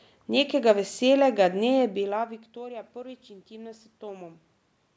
Nekega veselega dne je bila Viktorija prvič intimna s Tomom.